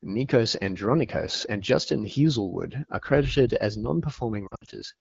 Nikos Andronicos and Justin Heazlewood are credited as non-performing writers.